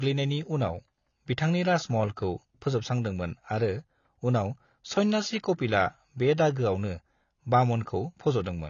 गोग्लैनायनि उनाव, बिथांनि राजमहलखौ फोजोबस्रांदोंमोन आरो उनाव सन्यासि कपिलआ बे दागोआवनो वामनखौ फजदोंमोन।